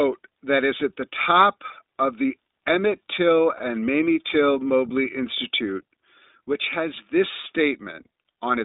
that is at the top of the Emmett Till and Mamie Till Mobley Institute, which has this statement on